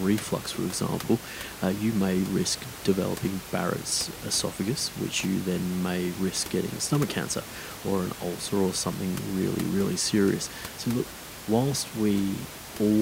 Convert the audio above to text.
reflux, for example, uh, you may risk developing Barrett's esophagus, which you then may risk getting stomach cancer or an ulcer or something really, really serious. So, look, whilst we